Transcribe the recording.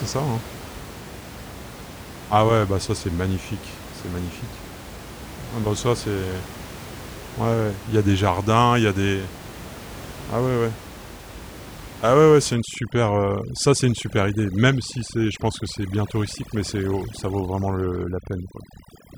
ça. hein. Ah ouais, bah ça c'est magnifique, c'est magnifique. Ah bah ça c'est. Ouais, ouais. Il y a des jardins, il y a des. Ah ouais, ouais. Ah ouais, ouais, c'est une super, euh, ça c'est une super idée. Même si c'est, je pense que c'est bien touristique, mais c'est, oh, ça vaut vraiment le- la peine quoi.